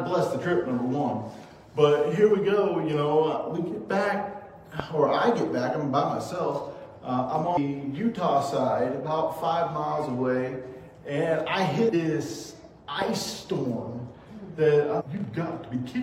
bless the trip, number one. But here we go, you know, uh, we get back, or I get back, I'm by myself. Uh, I'm the Utah side, about five miles away, and I hit this ice storm that you've got to be